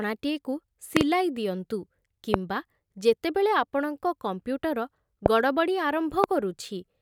କଣାଟିଏକୁ ସିଲାଇ ଦିଅନ୍ତୁ, କିମ୍ବା ଯେତେବେଳେ ଆପଣଙ୍କ କମ୍ପ୍ୟୁଟର ଗଡ଼ବଡ଼ି ଆରମ୍ଭ କରୁଛି,